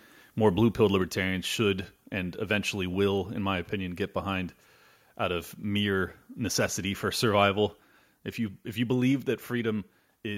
more blue pill libertarians should and eventually will, in my opinion, get behind out of mere necessity for survival. If you if you believe that freedom